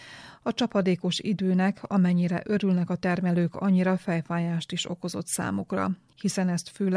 A csapadékos időnek, amennyire örülnek a termelők, annyira fejfájást is okozott számukra, hiszen ezt főleg